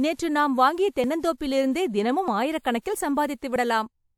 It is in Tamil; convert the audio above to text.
நேற்று நாம் வாங்கிய தென்னந்தோப்பிலிருந்தே தினமும் ஆயிரக்கணக்கில்‌ சம்பாதித்து விடலாம்